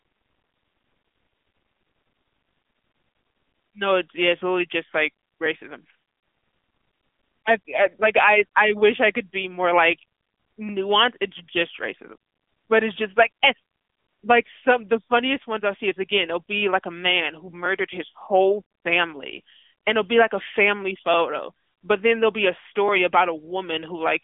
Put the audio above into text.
No, it's, yeah, it's literally just like racism. I, I like I I wish I could be more like nuance. It's just racism. But it's just like eh, like some the funniest ones I see is again, it'll be like a man who murdered his whole family, and it'll be like a family photo. But then there'll be a story about a woman who like